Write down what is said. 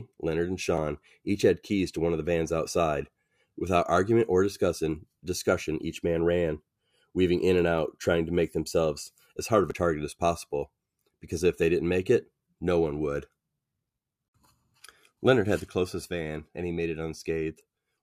Leonard, and Sean each had keys to one of the vans outside. Without argument or discussion, discussion each man ran, weaving in and out, trying to make themselves as hard of a target as possible. Because if they didn't make it, no one would. Leonard had the closest van, and he made it unscathed.